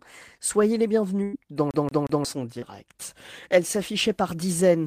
Soyez les bienvenus dans France en direct. Elle s'affichait par dizaines